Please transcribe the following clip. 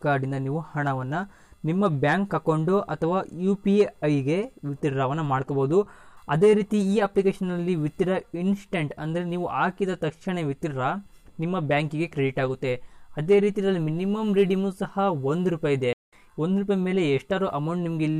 ಕಾರ್ಡಿಂದ ನೀವು ಹಣವನ್ನು ನಿಮ್ಮ ಬ್ಯಾಂಕ್ ಅಕೌಂಟು ಅಥವಾ ಯು ಪಿ ಐಗೆ ವಿತ್ಡ್ರಾವನ್ನು ಮಾಡ್ಕೋಬೋದು ಅದೇ ರೀತಿ ಈ ಅಪ್ಲಿಕೇಶನಲ್ಲಿ ವಿತ್ಡ್ರಾ ಇನ್ಸ್ಟೆಂಟ್ ಅಂದರೆ ನೀವು ಹಾಕಿದ ತಕ್ಷಣ ವಿತ್ಡ್ರಾ ನಿಮ್ಮ ಬ್ಯಾಂಕಿಗೆ ಕ್ರೆಡಿಟ್ ಆಗುತ್ತೆ ಅದೇ ರೀತಿ ಇದರಲ್ಲಿ ಮಿನಿಮಮ್ ರೀಡಿಮು ಸಹ ಒಂದು ರೂಪಾಯಿ ಇದೆ ಒಂದು ರೂಪಾಯಿ ಮೇಲೆ ಎಷ್ಟಾರು ಅಮೌಂಟ್ ನಿಮಗೆ ಇಲ್ಲಿ